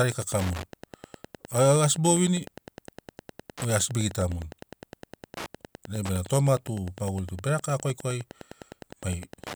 tarikaka muni o a- asi bo vini goi asi be gitamuni nai benamo toma tu maguri be rakava kwaikwai mai